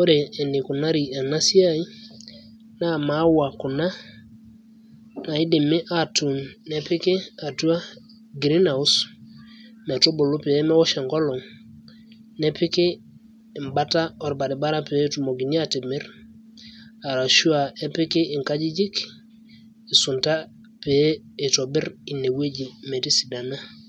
ore eneikunari ena siai na imaua kuna naidimi aatun nepiki atua greenhouse metubulu peemewosh enkolong nepiki embata orbaribara peetumokini aatimirr arashu epiki nkajijik isunta pee itobirr inewueji metisidana.